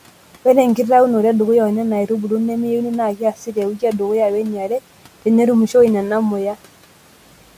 Ore enkitaunoto edukuya oo nena aitubulu nemeyieuni naa kiaasi te wiki edukuya weniare tenerumishoyu Nena ormuya.